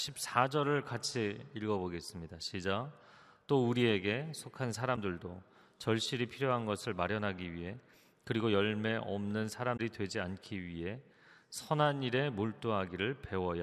14절을 같이 읽어보겠습니다. 시작. 또 우리에게 속한 사람들도 절실히 필요한 것을 마련하기 위해 그리고 열매 없는 사람들이 되지 않기 위해 선한 일에 몰두하기를 배워야